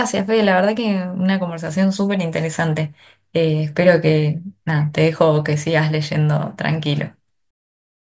gracias, Fede, la verdad que una conversación súper interesante. Eh, espero que, nada, te dejo que sigas leyendo tranquilo.